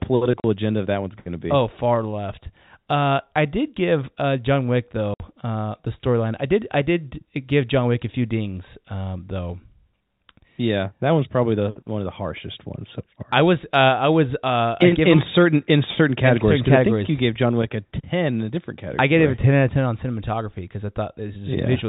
political agenda of that one's going to be. Oh, far left. Uh, I did give uh, John Wick though uh, the storyline. I did I did give John Wick a few dings um, though. Yeah, that one's probably the one of the harshest ones so far. I was, uh, I was, uh, I in, in him, certain in certain categories. In certain categories. I think you gave John Wick a ten in a different category. I gave it a ten out of ten on cinematography because I thought this is yeah. visually